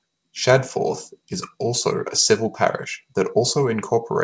Shadforth is also a civil parish that also incorporates